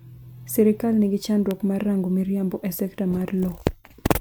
sirikal nigi chandruok mar rango mriambo e sekta mar lowo